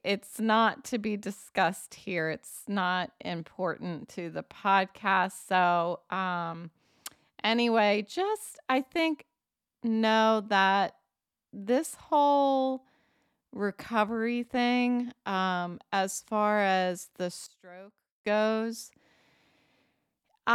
it's not to be discussed here. It's not important to the podcast. So, um, anyway, just I think know that this whole recovery thing, um, as far as the stroke goes,